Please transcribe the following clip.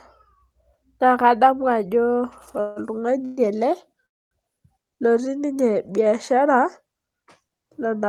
naa kadamu ajo oltungani ele otii ninye biashara nanap